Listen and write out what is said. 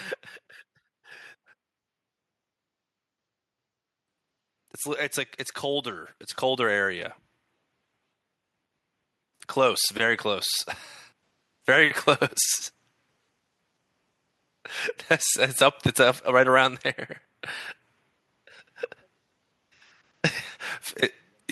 It's li- it's like it's colder. It's colder area. Close, very close. Very close. That's that's up that's up right around there. It,